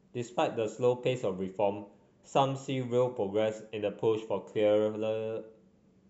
despite the slow pace of reform some see real progress in the push for